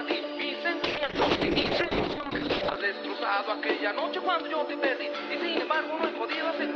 a ti. Mis sentimientos y mis emociones has destrozado aquella noche cuando yo te perdí. Y sin embargo no he podido aceptar